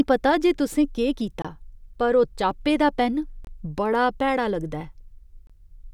पता जे तुसें केह् कीता, पर ओह् चाप्पे दा पैन्न बड़ा भैड़ा लगदा ऐ।